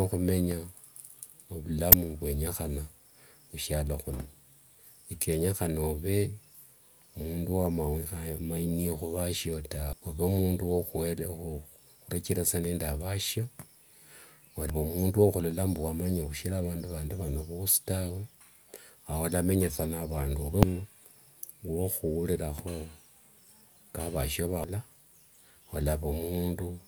nikhumenya vulamu vwenyekhana khushialo huno. Sikenyekhana ove mundu wainio khuvasiovl tawe. Ove mundu wa khwele khurecherasania ndavasio, wavala mundu wokhulola mbu wamanya khushira a vandu vano vosi tawe. ao walamenya na vandu. Ove mundu wokhu ulirakho kavasio vavola, olava mundu